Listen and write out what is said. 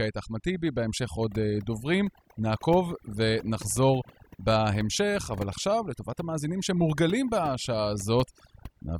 כעת אחמד טיבי, בהמשך עוד דוברים. נעקוב ונחזור. בהמשך, אבל עכשיו, לטובת המאזינים שמורגלים בשעה הזאת, נעביר